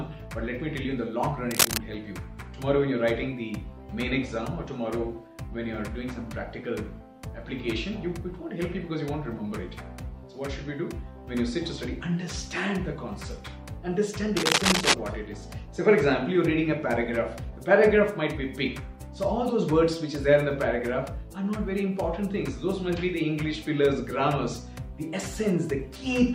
but let me tell you in the long run it won't help you. Tomorrow when you're writing the main exam or tomorrow when you're doing some practical application, you, it won't help you because you won't remember it. So what should we do? When you sit to study, understand the concept. Understand the essence of what it is. Say for example, you're reading a paragraph. The paragraph might be big, so all those words which is there in the paragraph are not very important things. Those must be the English pillars, grammars, the essence, the key